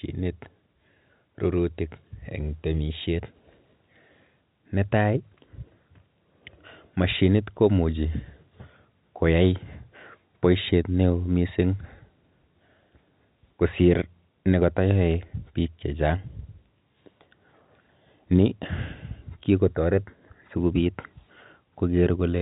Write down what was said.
mashinit rurutik eng temishet. Netai, mashinit komuchi koyai boishet neo mising kosir nekatayoe biik chechang. Ni kikotoret sikobit koker kole